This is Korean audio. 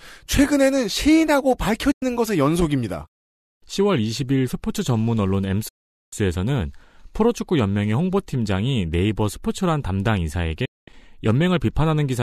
최근에는 시인하고 밝혀지는 것의 연속입니다. 10월 20일 스포츠 전문 언론 엠스플 뉴스에서는 프로축구 연맹의 홍보팀장이 네이버 스포츠란 담당 이사에게 연맹을 비판하는 기사를